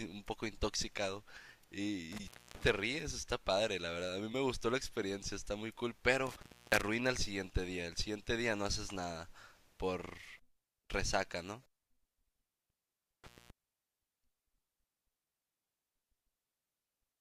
in- un poco intoxicado. Y, ríes, está padre, la verdad. A mí me gustó la experiencia, está muy cool, pero arruina el siguiente día. El siguiente día no haces nada por resaca, ¿no?